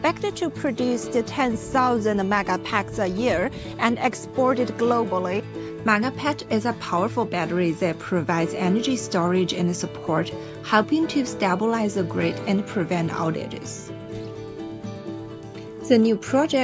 expected to produce 10,000 megapacks a year and exported globally. Megapack is a powerful battery that provides energy storage and support, helping to stabilize the grid and prevent outages. The new project,